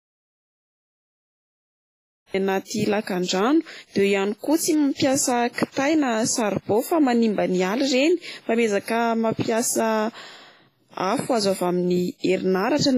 any anaty lakan-drano. De eo ihany koa tsy mampiasa kitay na saribao fa manimba ny ala ireny fa miezaka mampiasa afo azo avy amin'ny herin'aratra